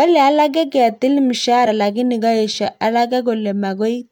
Kale alake ketil mshahara lakini kaesyo alege kole magoi